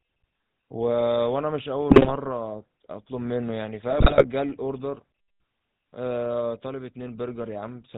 و... وانا مش اول مره اطلب منه يعني فجال اوردر آه، طالب اتنين برجر يا عم